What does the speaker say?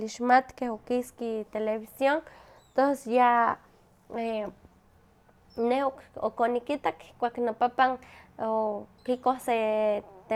okiwalixmatkeh, okiski televisión, tos ya ne okonikitak ihkuak nopapan yeh okikoh se